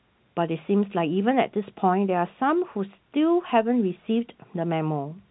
but it seems like even at this point there are some who still haven't received the memo